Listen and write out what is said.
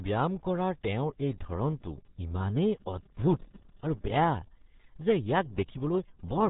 ব্যায়াম কৰাৰ তেওঁৰ এই ধৰণটো ইমানেই অদ্ভুত আৰু বেয়া যে ইয়াক দেখিবলৈ বৰ